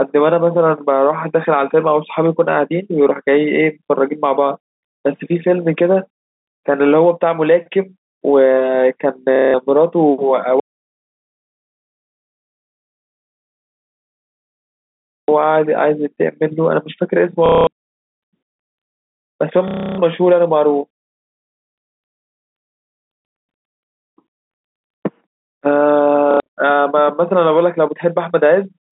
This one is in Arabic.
قد ما انا مثلا بروح داخل على الفيلم او صحابي يكونوا قاعدين ويروح جاي ايه متفرجين مع بعض بس في فيلم كده كان اللي هو بتاع ملاكم وكان مراته فهو قاعد عايز ينتقم منه انا مش فاكر اسمه بس هو مشهور انا معروف آه آه ما- مثلا انا بقول لك لو بتحب احمد عز